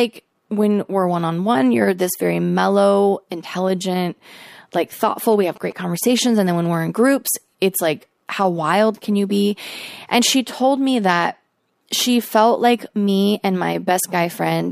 like when we're one on one, you're this very mellow, intelligent, like thoughtful. We have great conversations. And then when we're in groups, it's like, how wild can you be? And she told me that she felt like me and my best guy friend